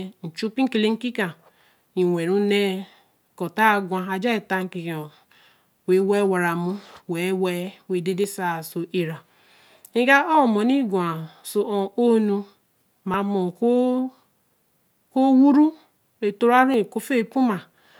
mchu mpii nkele nkika we wa wara mmu wɛɛwɛɛ we de de saa so era. nɛ ka'ɔɔ mɔni so ɔ̃ oonu. mma mɔ̃ɔkuu ku owuru rɛ to rari kofee puma.